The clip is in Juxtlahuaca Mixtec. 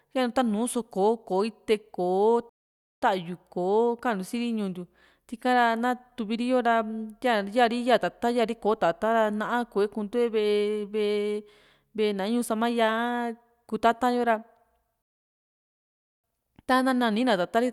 tanu so koo, koo ite koo ta´yu koo kantiu siri ñuu ntiu tika ra na tuvi ri yo ra ya ya´ri ya tata´n yaa ri ko tata´n ra naa kue kuntue ve´e ve´e na ñu sama yaa´ha kutata yo ra tana ntanina tata´n ri